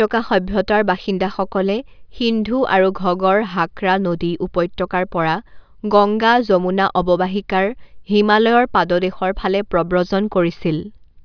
সভ্যতাৰ বাসিন্দাসকলে সিন্ধু আৰু ঘগড় হাকৰা নদী উপত্যকাৰ পৰা গংগা যমুনা অৱবাহিকাৰ হিমালয়ৰ পাদদেশৰ ফালে প্ৰব্ৰজন কৰিছিল।